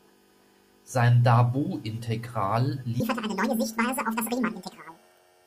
Sein Darboux-Integral lieferte eine neue Sichtweise auf das Riemann-Integral.